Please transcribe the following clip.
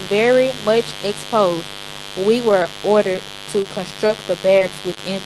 very much exposed, we were ordered to construct the barracks within